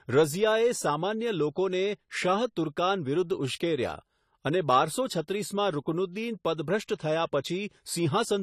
રઝિયાએ સામાન્ય લોકોને શાહ તુર્કાન વિરુદ્ધ ઉશ્કેર્યા, અને બારસો છત્રીસમાં રુકનુદ્દીન પદભ્રષ્ટ થયા પછી સિંહાસન